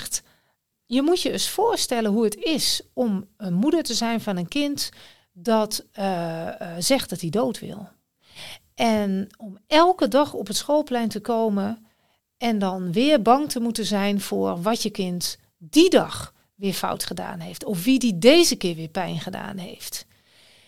Je moet je eens voorstellen hoe het is om een moeder te zijn van een kind dat eh, zegt dat hij dood wil. En om elke dag op het schoolplein te komen en dan weer bang te moeten zijn voor wat je kind die dag weer fout gedaan heeft. Of wie die deze keer weer pijn gedaan heeft.